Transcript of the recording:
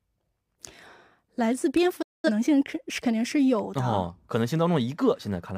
来自蝙蝠能性肯是肯定是有的，可能性当中一个。现在看